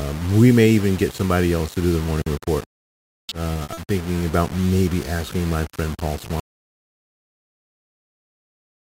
we may even get somebody else to do the morning report. Uh, I'm thinking about maybe asking my friend Paul Swanson